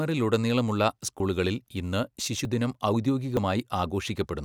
മ്യാൻമറിലുടനീളമുള്ള സ്കൂളുകളിൽ ഇന്ന് ശിശുദിനം ഔദ്യോഗികമായി ആഘോഷിക്കപ്പെടുന്നു.